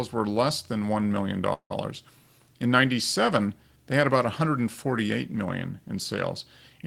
were less than $1 million. In 97, they had about 148 million in sales.